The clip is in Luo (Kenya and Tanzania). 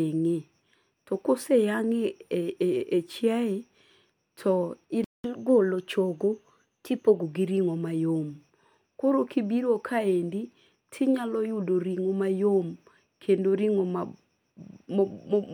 To kose yang'e e chieye to igolo chogo tipogo gi ring'o mayom. Koro kibiro kaendi tinyalo yudo ring'o mayom kendo ring'o